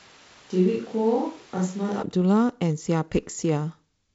David Kwo Azman Abdullah and Seah Peck Seah